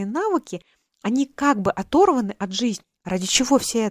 навыки, они как бы оторваны от жизни. Ради чего все этого?